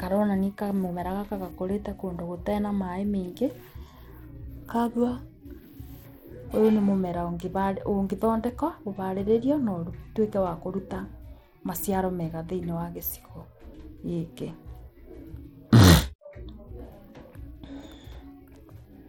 karonania kamũmera gaka gakũrĩte kũndũ gũtarĩ na maĩ maingĩ. Koguo ũyũ nĩ mũmera ũngĩthondekwo, ũbarĩrĩrwo na ũtuĩke wakũruta maciaro mega thĩiniĩ wagĩcigo gĩkĩ.